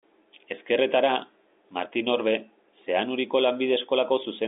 Ezkerretara, Martin Orbe, Zeanuriko lanbide eskolako